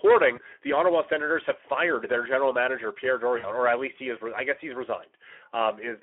recording, the Ottawa Senators have fired their general manager, Pierre Dorion, or at least he is, re- I guess he's resigned, um, is